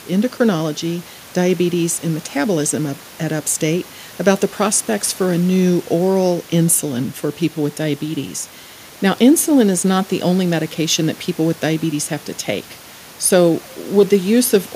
endocrinology, diabetes, and metabolism at Upstate, about the prospects for a new oral insulin for people with diabetes. Now, insulin is not the only medication that people with diabetes have to take. So, would the use of